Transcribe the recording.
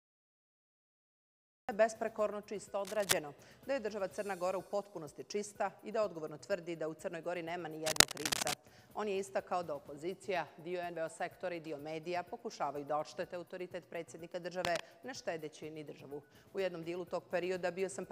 saopštio besprekorno čisto odrađeno, da je država Crna Gora u potpunosti čista i da odgovorno tvrdi da u Crnoj Gori nema ni jednog krivca. On je istakao da opozicija, dio NVO sektora i dio medija pokušavaju da odštete autoritet predsjednika države, ne štedeći ni državu. U jednom dilu tog perioda bio sam